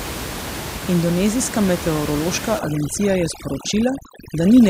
Indonezijska meteorološka agencija je sporočila, da ni